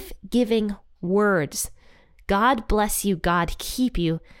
giving words. God bless you. God keep you.